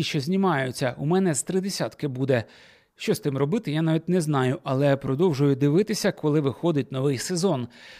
ще знімаються. У мене з три десятки буде. Що з тим робити, я навіть не знаю, але продовжую дивитися, коли виходить новий сезон.